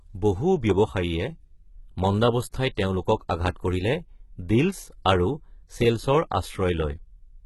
বহু ব্যৱসায়ীয়ে মন্দাৱস্থাই তেওঁলোকক আঘাত কৰিলে ডিল্চ আৰু চেল্চৰ আশ্ৰয় লয়।